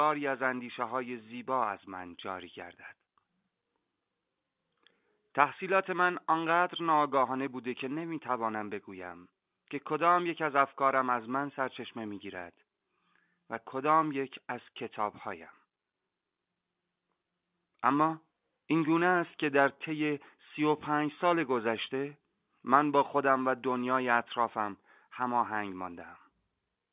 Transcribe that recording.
از اندیشه های زیبا از من جاری گردد تحصیلات من آنقدر ناگاهانه بوده که نمیتوانم بگویم که کدام یک از افکارم از من سرچشمه می گیرد و کدام یک از کتابهایم اما این گونه است که در طی سی و پنج سال گذشته من با خودم و دنیای اطرافم هماهنگ ماندم